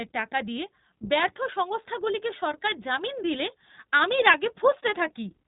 টাকা দিয়ে ব্যর্থ সংস্থাগুলিকে সরকার জামিন দিলে আমি রাগে ফুঁসতে থাকি।